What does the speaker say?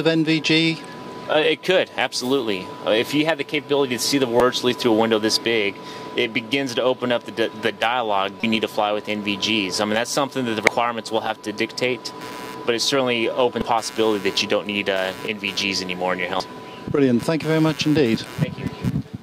of NVG? Uh, it could, absolutely. Uh, if you had the capability to see the world virtually through a window this big, it begins to open up the, the dialogue, you need to fly with NVGs? I mean, that's something that the requirements will have to dictate but it certainly opens possibility that you don't need uh, NVGs anymore in your helmets. Brilliant. Thank you very much indeed. Thank you.